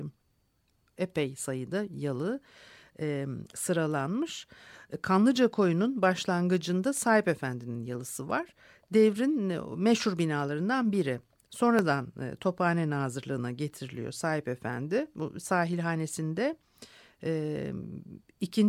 epey sayıda yalı e, sıralanmış. Kanlıca koyunun başlangıcında Sahip Efendi'nin yalısı var. Devrin e, meşhur binalarından biri. Sonradan e, Tophane Nazırlığı'na getiriliyor Sahip Efendi. Bu sahilhanesinde e, 2.